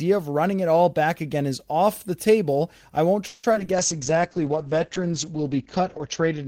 of running it all back again is off the table. I won't try to guess exactly what veterans will be cut or traded